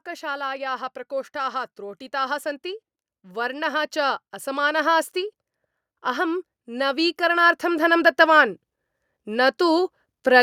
पाकशालायाः प्रकोष्ठाः त्रोटिताः सन्ति, वर्णः च असमानः अस्ति। अहं नवीकरणार्थं धनं दत्तवान्, न तु